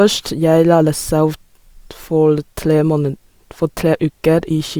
Først jeg lære selv t for tre måne for tre uker, i Kina.